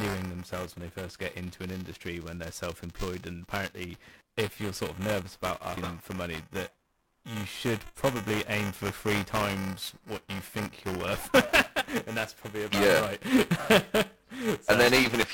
themselves when they first get into an industry when they're self-employed, and apparently, if you're sort of nervous about asking for money, that you should probably aim for three times what you think you're worth, and that's probably about yeah. right. so and then even if